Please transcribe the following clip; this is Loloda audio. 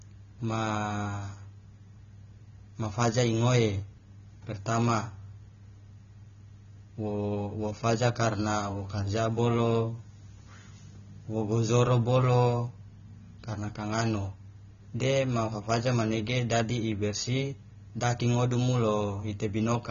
ma faja ingoe pertama wo faja karna wo karja bolo wo gojoro bolo karna kangano dema fafaja manege dadi ibersi daki ngodumu lo itebinoka